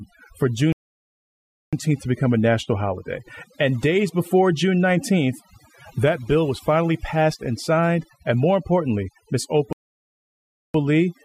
for Juneteenth to become a national holiday. And days before June 19th, that bill was finally passed and signed. And more importantly, Miss Opal Lee